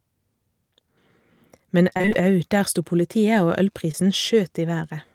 Men au, au, der sto politiet, og ølprisen skjøt i været.